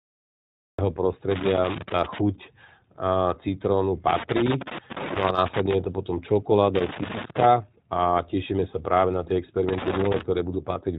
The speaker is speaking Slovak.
teplého prostredia tá chuť a citrónu patrí. No a následne je to potom čokoláda už typická a tešíme sa práve na tie experimenty rumové, ktoré budú patriť